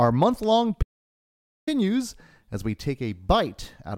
our month long continues as we take a bite out